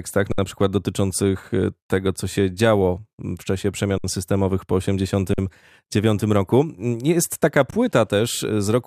tekstach, na przykład dotyczących y, tego, co się działo w czasie przemian systemowych po 1989 roku. Jest taka płyta też y, z roku